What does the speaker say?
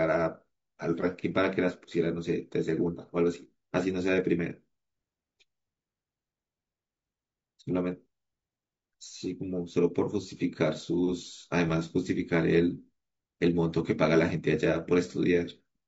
pagara al ranking para que las pusiera, no sé, de segunda o algo así. Así no sea de primera. Solamente, sí, como solo por justificar sus, además justificar el, el monto que paga la gente allá por estudiar,